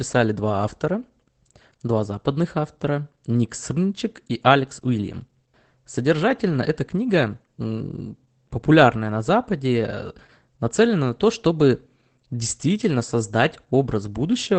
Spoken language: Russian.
написали два автора – два западных автора, Ник Срнчик и Алекс Уильям. Содержательно эта книга, популярная на Западе, э, нацелена на то, чтобы действительно создать образ будущего,